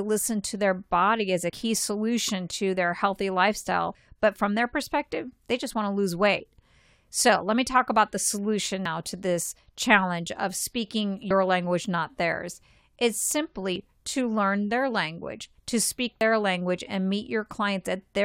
listen to their body as a key solution to their healthy lifestyle. But from their perspective, they just want to lose weight. So let me talk about the solution now to this challenge of speaking your language, not theirs. It's simply to learn their language, to speak their language, and meet your clients at their